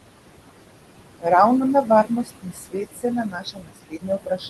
Ravno na Varnostni svet se nanaša naslednje vprašanje.